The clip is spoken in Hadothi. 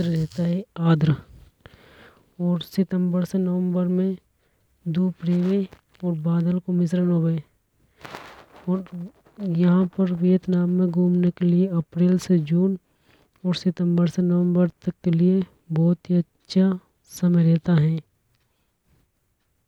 रहता है। और सितम्बर से नवंबर में धूप रेवे और बादल को मिश्रण होवे। और यहां पर वियतनाम में घूमने के लिए अप्रैल से जून और सितम्बर से नवंबर तक के लिए बहुत ही अच्छा समय रहता है।